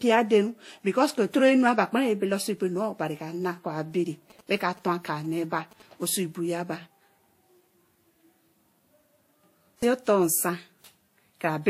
pii aden ru oso bonor obari ka na weh lara bai nu re weh ka ton oka naba oso bóó ya ba kara si ofor Nsa kara